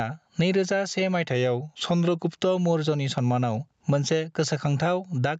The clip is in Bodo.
2001 मायथाइयाव चंद्रगुप्त मौर्यनि सन्मानाव मोनसे गोसोखांथाव डाक